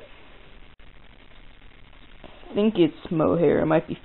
I think it's mohair. It might be